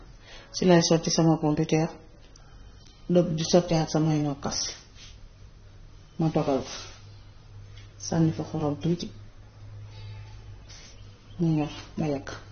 si laay sotti sama pompiteer doog di sottihaat samay nokkas, ma dogal ko, sànni ca xorom tuuti, mu ñor ma yakk.